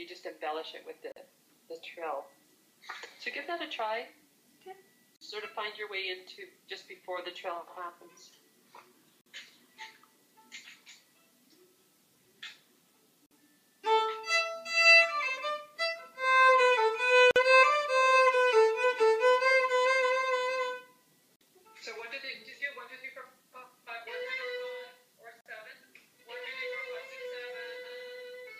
You just embellish it with the, the trill. So give that a try. Sort of find your way into just before the trill happens.